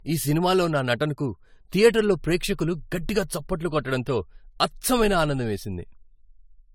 ఈ సినిమాలో నా నటనకు థియేటర్లో ప్రేక్షకులు గట్టిగా చప్పట్లు కొట్టటంతో అచ్చమైన ఆనందం వేసింది.